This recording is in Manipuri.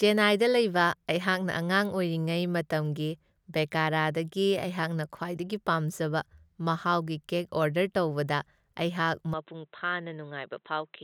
ꯆꯦꯟꯅꯥꯏꯗ ꯂꯩꯕ ꯑꯩꯍꯥꯛꯅ ꯑꯉꯥꯡ ꯑꯣꯏꯔꯤꯉꯩ ꯃꯇꯝꯒꯤ ꯕꯦꯀꯔꯗꯒꯤ ꯑꯩꯍꯥꯛꯅ ꯈ꯭ꯋꯥꯏꯗꯒꯤ ꯄꯥꯝꯖꯕ ꯃꯍꯥꯎꯒꯤ ꯀꯦꯛ ꯑꯣꯔꯗꯔ ꯇꯧꯕꯗ ꯑꯩꯍꯥꯛ ꯃꯄꯨꯡ ꯐꯥꯅ ꯅꯨꯡꯉꯥꯏꯕ ꯐꯥꯎꯈꯤ